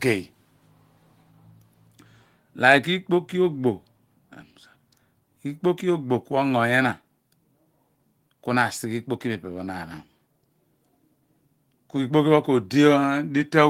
ayeny like ikpoki ogbo ikpoki ogbo ku ongo ina ku na asighe ikpoki pho ipe na apham, ku ikpoki pho k'odi dila